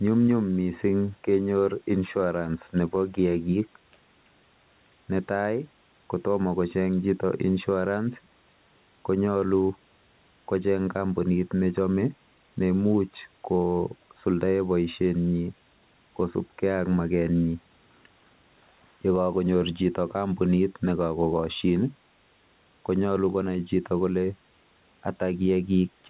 Nyumnyum mising kenyor Insurance nebo kiagik. Netai ko tomo kocheng chito insurance kochenye kampunit nechome neimuch kosuldae boisietnyi kosubkei ak magetnyi. Yekakonyor chito kampunit nekakokoshin konyolu koker chito kole ata kiagik